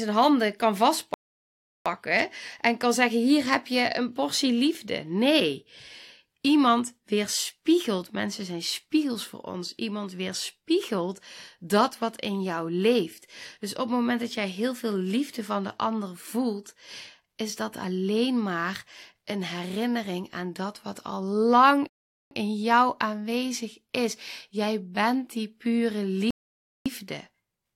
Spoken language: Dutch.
zijn handen kan vastpakken en kan zeggen: hier heb je een portie liefde. Nee. Iemand weerspiegelt, mensen zijn spiegels voor ons. Iemand weerspiegelt dat wat in jou leeft. Dus op het moment dat jij heel veel liefde van de ander voelt, is dat alleen maar een herinnering aan dat wat al lang in jou aanwezig is. Jij bent die pure liefde.